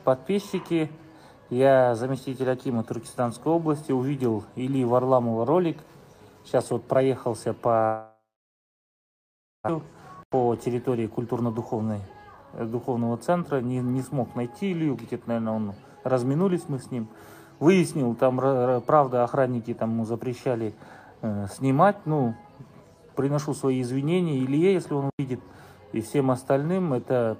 подписчики. Я заместитель Акима Туркестанской области, увидел Ильи Варламова ролик. Сейчас вот проехался по по территории культурно-духовной э, духовного центра, не, не смог найти Илью, где-то, наверное, он ну, разминулись мы с ним. Выяснил, там, правда, охранники там ему запрещали э, снимать, ну, приношу свои извинения Илье, если он увидит и всем остальным это